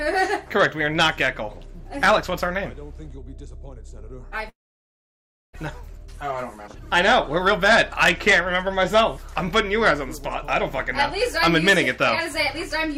Correct, we are not Gekko. Alex, what's our name? I don't think you'll be disappointed, Senator. Ivan? No. Oh, I don't remember. I know we're real bad. I can't remember myself. I'm putting you guys on the spot. I don't fucking know. At least I'm, I'm admitting to, it though. I gotta say, at least I'm